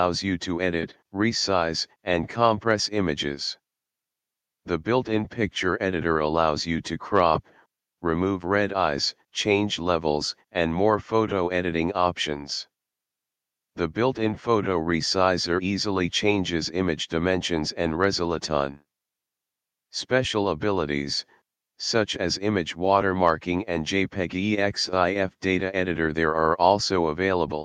you to edit, resize, and compress images. The built-in picture editor allows you to crop, remove red eyes, change levels, and more photo editing options. The built-in photo resizer easily changes image dimensions and resolution. Special abilities, such as image watermarking and JPEG EXIF data editor there are also available.